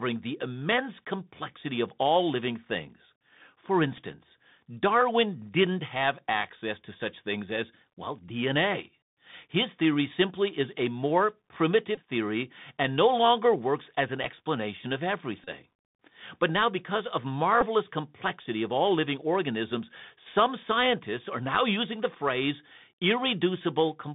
the immense complexity of all living things. For instance, Darwin didn't have access to such things as, well, DNA. His theory simply is a more primitive theory and no longer works as an explanation of everything. But now, because of marvelous complexity of all living organisms, some scientists are now using the phrase irreducible